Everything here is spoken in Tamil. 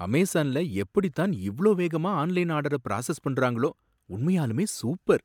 அமேசான்ல எப்படித்தான் இவ்ளோ வேகமா ஆன்லைன் ஆர்டர பிராசஸ் பண்றாங்களோ! உண்மையாலுமே சூப்பர்!